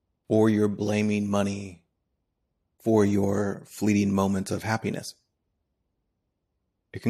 or you're blaming money for your fleeting moments of happiness. It can